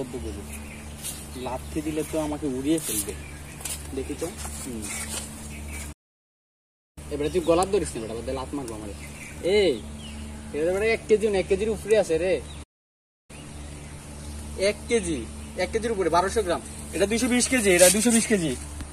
অসভ্য গরু লাথি দিলে তো আমাকে উড়িয়ে ফেলবে দেখি তো এবারে তুই গোলাপ ধরিস না বেটা বাদে মারবো আমার এই এবারে এক কেজি এক কেজির উপরে আছে রে এক কেজি এক কেজির উপরে বারোশো গ্রাম এটা দুইশো বিশ কেজি এটা দুইশো বিশ কেজি